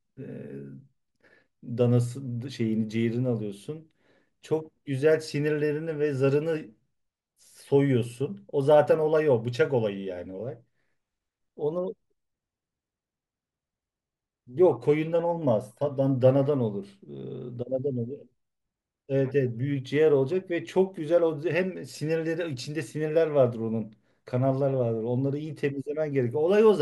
e, danası şeyini ciğerini alıyorsun. Çok güzel sinirlerini ve zarını soyuyorsun. O zaten olay o. Bıçak olayı yani olay. Onu yok koyundan olmaz. Tadan, danadan olur. Ee, Danadan olur. Evet, evet büyük ciğer olacak ve çok güzel o hem sinirleri içinde sinirler vardır onun. Kanallar vardır. Onları iyi temizlemen gerekiyor. Olay o